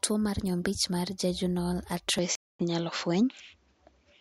tuo mar nyombich mar jejunal atresis inyalo fweny?